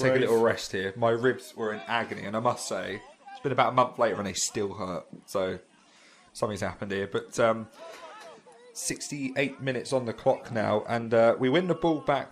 to take a little rest here. My ribs were in agony, and I must say, it's been about a month later and they still hurt. So something's happened here. But um, 68 minutes on the clock now, and uh, we win the ball back